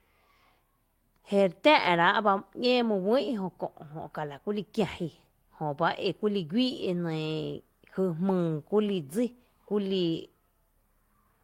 jeri tⱥⱥ’ rá’ bá ‘ñee mý uïy’ jö kö’, kÖ’ ka lakú li kia ji jöba ekuli guíi’ jy jmyy kulí dsi, kuli